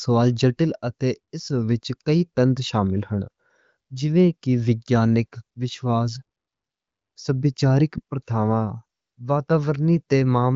سوال جٹِل تے اس وِچ کئی تَتّ شامل ہن۔ جیویں کہ وِگیانک، فلسفی، سماجِک پرتھاماں، واتاورنی تے ماملے